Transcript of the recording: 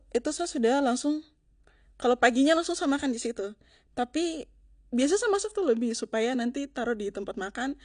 itu sa sudah langsung kalo paginya itu sa langsung makan disitu tapi biasa tuh sa masak lebih supaya nanti taroh di tempat makan